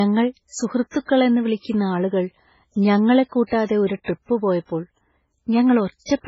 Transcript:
ഞങ്ങൾ സുഹൃത്തുക്കളെന്ന് വിളിക്കുന്ന ആളുകൾ ഞങ്ങളെ കൂട്ടാതെ ഒരു ട്രിപ്പ് പോയപ്പോൾ ഞങ്ങൾ ഒറ്റപ്പെട്ട